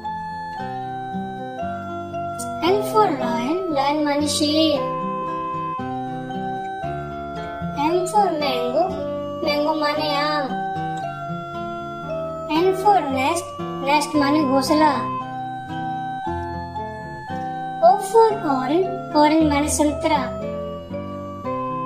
धन मन शीर for mango mango माने आम एन फॉर नेस्ट नेस्ट माने घोसला ओ फॉर ऑरेंज ऑरेंज माने संतरा